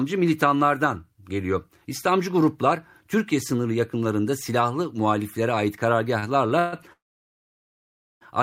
militanlardan geliyor. İslamcı gruplar Türkiye sınırı yakınlarında silahlı muhaliflere ait karargahlarla